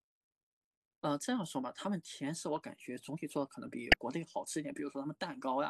呃，这样说吧，他们甜食我感觉总体做的可能比国内好吃一点，比如说他们蛋糕呀